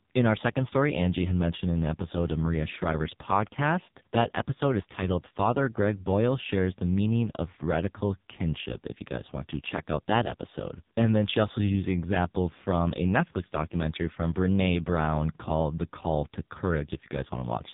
In our second story, Angie had mentioned an episode of Maria Shriver's podcast. That episode is titled Father Greg Boyle Shares the Meaning of Radical Kinship, if you guys want to check out that episode. And then she also used an example from a Netflix documentary from Brene Brown called The Call to Courage, if you guys want to watch